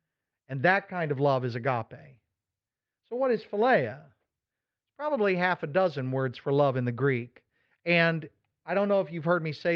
And that kind of love is agape. So, what is philia? Probably half a dozen words for love in the Greek. And I don't know if you've heard me say